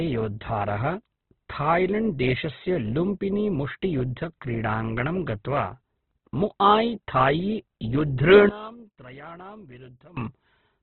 कराटेयोद्धारः थाईलेण्ड्देशस्य लुम्पिनीमुष्टियुद्धक्रीडाङ्गणं गत्वा, मुआय् थाई युद्धॄणां त्रयाणां विरुद्धं